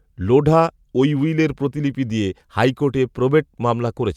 লোঢা ওই উইলের প্রতিলিপি দিয়ে হাইকোর্টে প্রবেট মামলা করেছেন